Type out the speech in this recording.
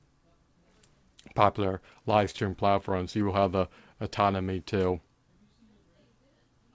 popular live stream platforms, you will have the autonomy to